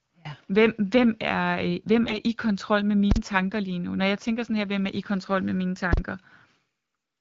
Ja. Hvem, hvem, er, øh, hvem er i kontrol med mine tanker lige nu? Når jeg tænker sådan her, hvem er i kontrol med mine tanker?